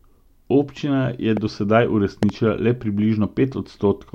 Občina je do sedaj uresničila le približno pet odstotkov